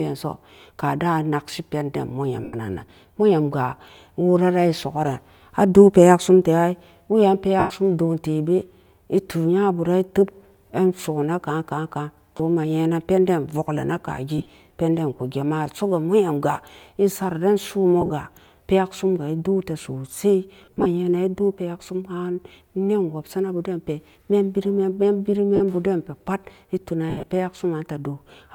bee so kadan a naksi benden muyem man nan muyem ga woo rari soka ran a do peyaksomte ai wee an peeyak som te ai wee an peeyak som bu doo tebee ai too yebo ree teep an som me kaa-kaa ka'an too ma yee nen penden vok-len ne ka gee penden koo je ma roo soga muyem ga ai sara ne su'u mun ga peya sum ga ai dome te sosai ai ma yenen doo peyak sum ha'an nook wopsana boo den pe mee' boru'u meen bu daran pe pat ai too nen ma peyak su man te doo